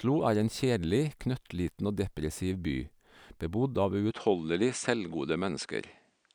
er en kjedelig, knøttliten og depressiv by, bebodd av uutholdelig selvgode mennesker.